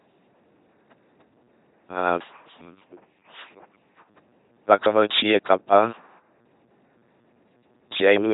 lau akafau tsi ekapa, tsi ainu